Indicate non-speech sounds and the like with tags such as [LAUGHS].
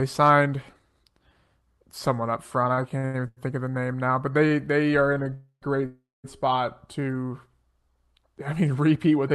signed someone up front. I can't even think of the name now, but they they are in a great spot to. I mean, [LAUGHS] repeat what they